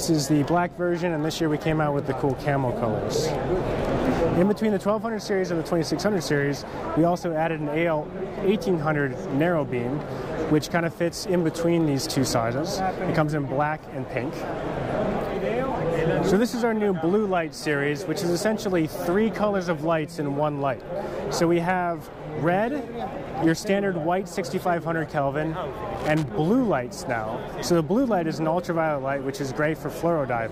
is the black version, and this year we came out with the cool camel colors. In between the 1200 series and the 2600 series, we also added an AL 1800 narrow beam, which kind of fits in between these two sides. It comes in black and pink. So this is our new blue light series, which is essentially three colors of lights in one light. So we have red, your standard white 6500 Kelvin, and blue lights now. So the blue light is an ultraviolet light, which is great for fluoro diving.